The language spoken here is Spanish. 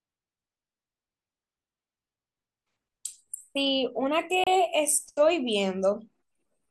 Sí, una que estoy viendo,